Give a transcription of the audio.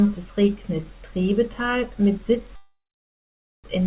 Amtes Recknitz-Trebeltal mit Sitz in